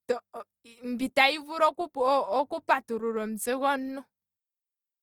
mbi tayi vulu oku patulula omutse gomuntu.